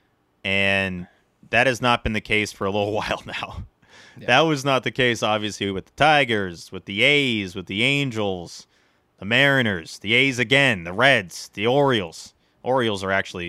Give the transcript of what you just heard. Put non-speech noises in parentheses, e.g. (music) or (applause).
And that has not been the case for a little (laughs) while now. Yeah. That was not the case, obviously, with the Tigers, with the A's, with the Angels, the Mariners, the A's again, the Reds, the Orioles. Orioles are actually